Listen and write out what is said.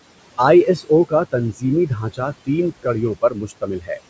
آئی S O کا تنظیمی ڈھانچہ تین کَڑیوں پر مشتمل ہے۔